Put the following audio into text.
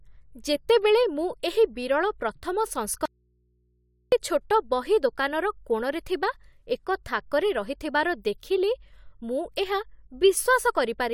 ଯେତେବେଳେ ମୁଁ ଏହି ବିରଳ ପ୍ରଥମ ସଂସ୍କରଣଟି ଛୋଟ ବହି ଦୋକାନର କୋଣରେ ଥିବା ଏକ ଥାକରେ ରହିଥିବାର ଦେଖିଲି, ମୁଁ ଏହା ବିଶ୍ୱାସ କରିପାରିଲି